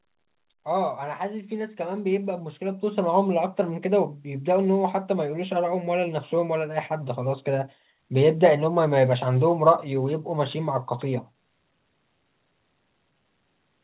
اه انا حاسس في ناس كمان بيبقى المشكلة بتوصل معاهم لاكتر من كده وبيبداوا ان هو حتى ما يقولوش ارائهم ولا لنفسهم ولا لاي حد خلاص كده بيبدا ان هم ما يبقاش عندهم رأي ويبقوا ماشيين مع القطيع